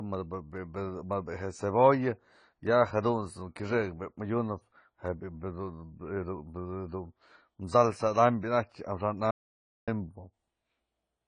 mëdë bi'i cebolla, ya jadunt's du kyëxëk madyunëp yë du salsa ada'am anajtyë amaxa'an am nyanëmbë.